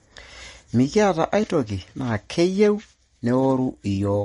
Mikiata aitoki naa keyieu neoru iyiok.